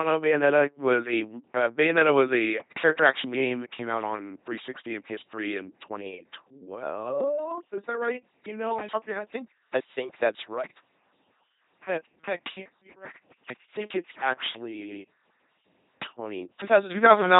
know, Bayonetta was a uh, Bayonetta was a character action game that came out on 360 and PS3 in 2012. Is that right? Do you know off the top of your head? I think I think that's right. That that can't be right. I think it's actually 20, 2009.